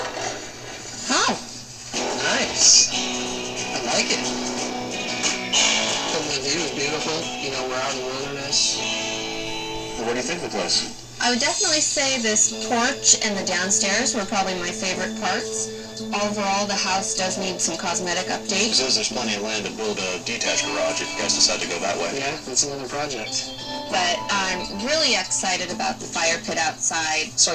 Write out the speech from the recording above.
Oh. Nice. I like it. And the view is beautiful. You know, we're out in the wilderness. what do you think of the place? I would definitely say this porch and the downstairs were probably my favorite parts. Overall, the house does need some cosmetic updates. Says there's plenty of land to build a detached garage if you guys decide to go that way. Yeah, that's another project. But I'm really excited about the fire pit outside. So I